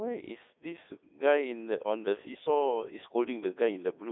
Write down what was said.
why is this guy in the on the see-saw is holding the guy in the blue